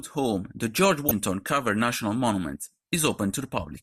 home, the George Washington Carver National Monument, is open to the public.